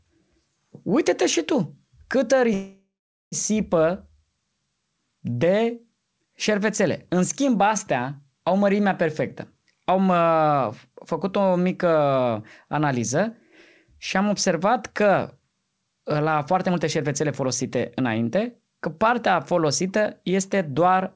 uite-te și tu câtă risipă de șervețele. În schimb, astea au mărimea perfectă. Am uh, făcut o mică analiză și am observat că la foarte multe șervețele folosite înainte, că partea folosită este doar